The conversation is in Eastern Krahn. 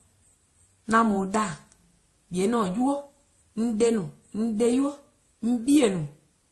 :yee' 'an mu-uh 'da-a', :yee' 'an 'nynuu:, 'on 'de 'i, 'an 'de-di'-a 'i, 'on 'bei', 'an mu-a 'o a 'yle 'we-eh :daa eh-: 'on 'wluh-dih'.